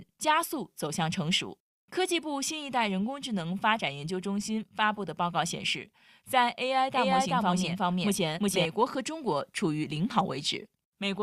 加速走向成熟。科技部新一代人工智能发展研究中心发布的报告显示，在 AI 大模型方面，目前美国和中国处于领跑位置，美国